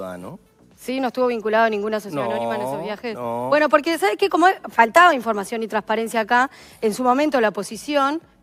ciudadano. Sí, no estuvo vinculado a ninguna sociedad anónima en esos viajes. No. Bueno, porque ¿sabes qué? Como faltaba información y transparencia acá, en su momento la oposición